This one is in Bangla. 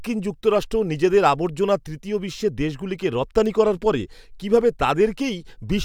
যুক্তরাষ্ট্র নিজেদের আবর্জনা তৃতীয় বিশ্বের দেশগুলিকে রপ্তানি করার পরে কীভাবে তাদেরকেই